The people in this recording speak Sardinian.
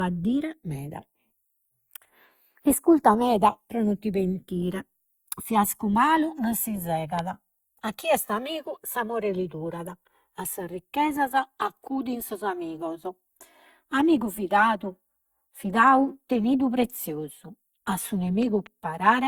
faddire meda, iscurta meda pro non ti pentire. Fiascu malu non si segat, a chi est amigu s’amore li durat, a sas ricchesas accudin sos amigos, amigu fidadu, prezziosu, a su nemigu parare,